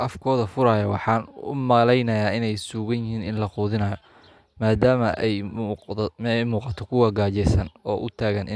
afgooda furaaya waxaay sugayaan in la quudiyo waxaay